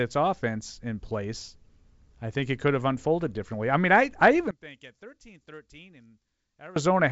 its offense in place, I think it could have unfolded differently. I mean, I, I even think at 13 13 and Arizona